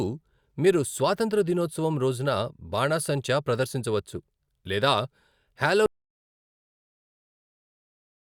మీరు స్వాతంత్య్ర దినోత్సవం రోజున బాణసంచా ప్రదర్శించవచ్చు లేదా హాలోవీన్